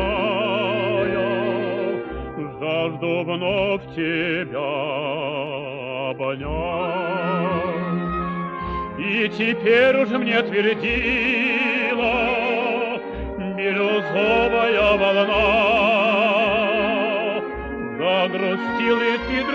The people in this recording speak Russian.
Жажду вновь тебя обнять. И теперь уже мне твердила Бирюзовая волна, загрустили ты,